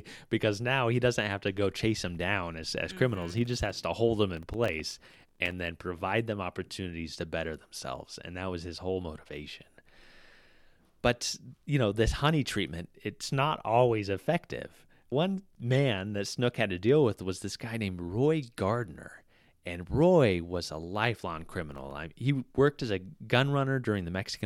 because now he doesn't have to go chase them down as, as mm-hmm. criminals. He just has to hold them in place and then provide them opportunities to better themselves. And that was his whole motivation. But, you know, this honey treatment, it's not always effective. One man that Snook had to deal with was this guy named Roy Gardner. And Roy was a lifelong criminal. He worked as a gun runner during the Mexican